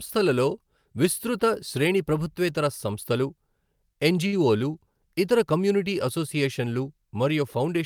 సంస్థలలో విస్తృత శ్రేణి ప్రభుత్వేతర సంస్థలు, ఎన్జీఓలు ఇతర కమ్యూనిటీ అసోసియేషన్లు మరియు